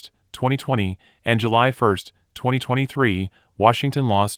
2020 and July 1, 2023, Washington lost